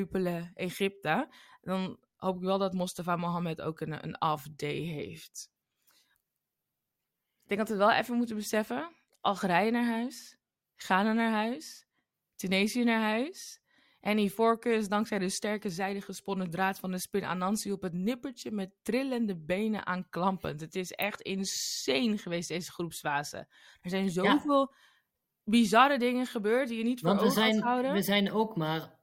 kreupele Egypte. Dan hoop ik wel dat Mostafa Mohammed ook een, een afd heeft. Ik denk dat we wel even moeten beseffen. Algerije naar huis, Ghana naar huis, Tunesië naar huis. En Ivorcus, is dankzij de sterke zijde gesponnen draad van de spin Anansi op het nippertje met trillende benen aanklampend. Het is echt insane geweest, deze groepsfase. Er zijn zoveel bizarre dingen gebeurd die je niet voor we zijn, houden. we zijn ook maar